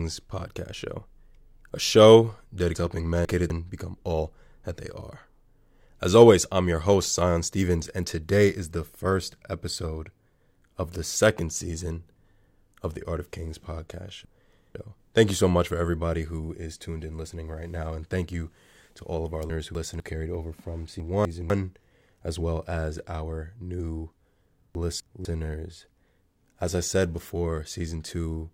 podcast show, a show dedicated to helping men become all that they are. As always, I'm your host, Tsion Stevens, and today is the first episode of the second season of the Art of Kings podcast show. Thank you so much for everybody who is tuned in listening right now, and thank you to all of our listeners who carried over from season one, as well as our new listeners as I said before, season two